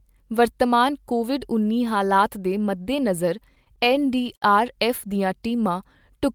ਵਰਤਮਾਨ ਕੋਵਿਡ ਉੱਨੀ ਹਾਲਾਤ ਦੇ ਮੱਦੇ ਨਜਰ, ਐੱਨ ਡੀ ਆਰ ਐੱਫ਼ ਦੀਆਂ ਟੀਮਾਂ